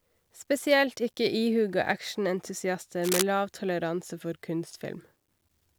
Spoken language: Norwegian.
Spesielt ikke ihuga actionentusiaster med lav toleranse for kunstfilm.